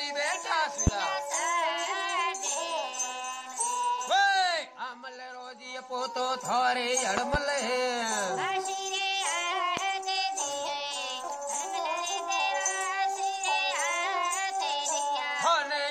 जुड़ी बेटा सिरा अमल हाँ, रोजी पोतो थारे अड़मल है हाँ,